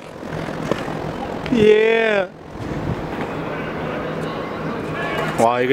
Are you're